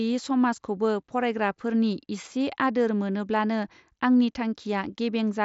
गैयै समाज खौबो फरायग्राफोरनि इसे आदोर मोनोब्लानो आंनि थांखिआ गेबें